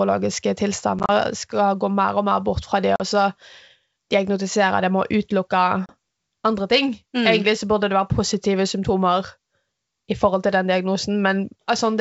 nevrologiske tilstander skal gå mer og mer bort fra det, og så diagnotisere det med å utelukke andre ting. Mm. Egentlig så burde det være positive symptomer i forhold til den diagnosen, men sånn altså,